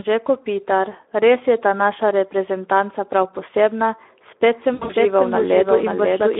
Kopitar: 'Res je ta naša reprezentanca prav posebna, spet sem užival na ledu in v